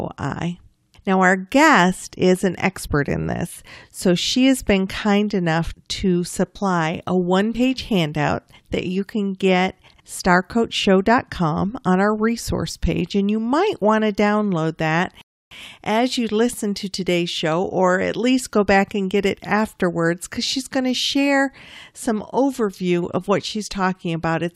ROI. Now, our guest is an expert in this, so she has been kind enough to supply a one page handout that you can get starcoachshow.com on our resource page, and you might want to download that as you listen to today's show, or at least go back and get it afterwards because she's going to share some overview of what she's talking about. It's